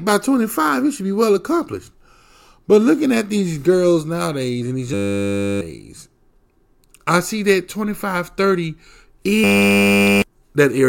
by twenty five, it should be well accomplished. But looking at these girls nowadays and these nowadays, I see that 25, 30 is that area